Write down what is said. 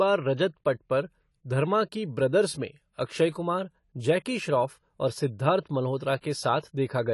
बार रजत पट पर धर्मा की ब्रदर्स में अक्षय कुमार, जैकी श्रॉफ और सिद्धार्थ मल्होत्रा के साथ देखा